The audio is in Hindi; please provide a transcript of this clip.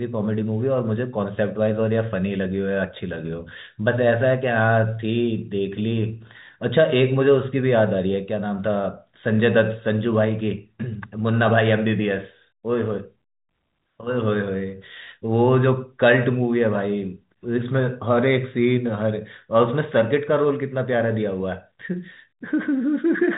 थी कॉमेडी मूवी और मुझे कॉन्सेप्ट वाइज और या फनी लगी हो या अच्छी लगी हो बस ऐसा है कि हाँ थी देख ली अच्छा एक मुझे उसकी भी याद आ रही है क्या नाम था संजय दत्त संजू भाई की मुन्ना भाई एमबीबीएस ओए होए ओए होए होए वो जो कल्ट मूवी है भाई इसमें हर एक सीन हर और उसमें सर्किट का रोल कितना प्यारा दिया हुआ है